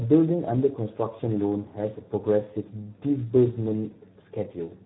building under construction loan has a progressive disbursement schedule